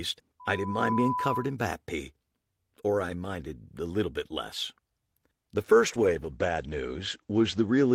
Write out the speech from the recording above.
least, I didn't mind being covered in bat pee. Or I minded a little bit less. The first wave of bad news was the